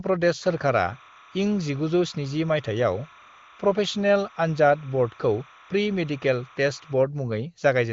प्रदेश सोरखारा इं 1970 मायथाइयाव प्रफेश'नेल आन्जाद ब'र्डखौ प्रि मेडिकेल टेस्ट ब'र्ड मुङै